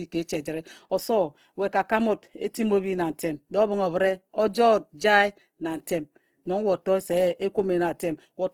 ka echi ejǝre. Osowo we ka kam wut e timi obhi na ntem. Dee obhǝnghe obhǝre o joe wut jae na ntem. Nong we o toe se e kumi na atem. We o